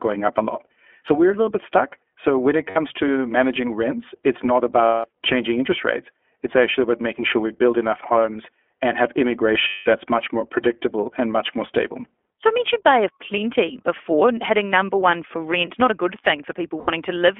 going up a lot. So we're a little bit stuck. So when it comes to managing rents, it's not about changing interest rates. It's actually about making sure we build enough homes and have immigration that's much more predictable and much more stable. So I mentioned Bay of Plenty before, hitting number one for rent, not a good thing for people wanting to live